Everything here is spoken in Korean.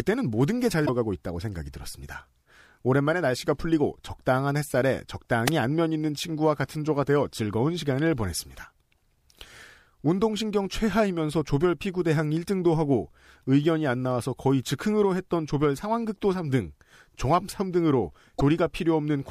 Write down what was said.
그때는 모든 게 잘 되어가고 있다고 생각이 들었습니다. 오랜만에 날씨가 풀리고 적당한 햇살에 적당히 안면 있는 친구와 같은 조가 되어 즐거운 시간을 보냈습니다. 운동신경 최하이면서 조별 피구대항 1등도 하고 의견이 안 나와서 거의 즉흥으로 했던 조별 상황극도 3등, 종합 3등으로 조리가 필요 없는